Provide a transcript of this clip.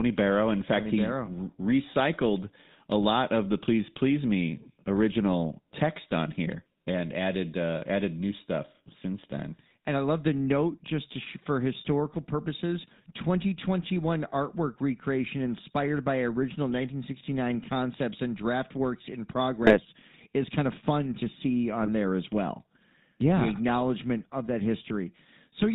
Barrow. In fact, Tony he recycled a lot of the "Please Please Me" original text on here and added uh, added new stuff since then. And I love the note just sh- for historical purposes 2021 artwork recreation inspired by original 1969 concepts and draft works in progress is kind of fun to see on there as well. Yeah. The acknowledgement of that history. So,